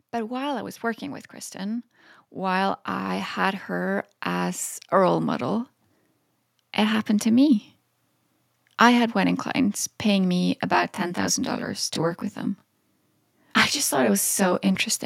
But while I was working with Kristen, while I had her as a role model, it happened to me. I had wedding clients paying me about $10,000 to work with them. I just thought it was so interesting